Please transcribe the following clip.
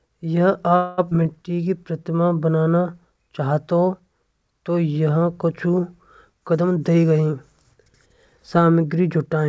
यह आप मिट्टी की प्रतिमा बनाना चाहतो तो यह कछू कदम दिये गये हैं। सामग्री जुटायें